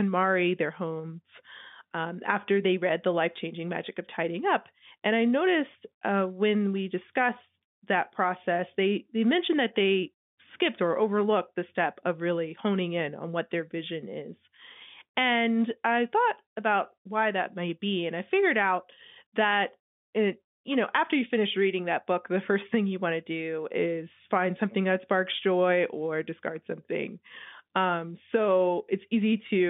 KonMari their homes um, after they read The Life Changing Magic of Tidying Up. And I noticed uh, when we discussed that process, they, they mentioned that they skipped or overlooked the step of really honing in on what their vision is. And I thought about why that might be. And I figured out that it, you know, after you finish reading that book, the first thing you want to do is find something that sparks joy or discard something. Um, so it's easy to,